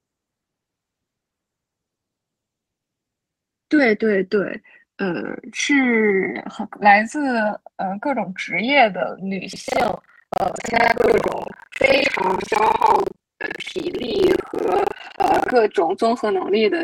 对对对，呃，是很来自呃各种职业的女性，呃，参加各种非常消耗呃体力和呃各种综合能力的